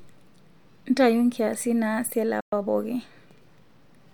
ntayu nkiasin naasi ele pooki